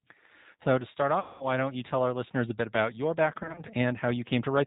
So, to start off, why don't you tell our listeners a bit about your background and how you came to write